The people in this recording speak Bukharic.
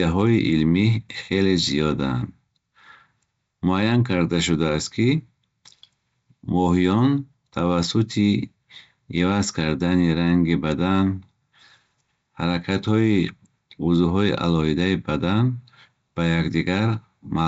илмӣ хеле зиёданд. Муаяйн карда шудааст, ки моҳиён тавассути иваз кардани ранги бадан, ҳаракатҳои узвҳои алоҳидаи бадан ба якдигар